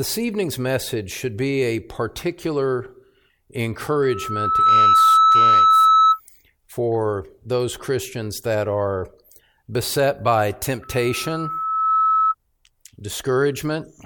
this evening's message should be a particular encouragement and strength for those Christians that are beset by temptation, discouragement,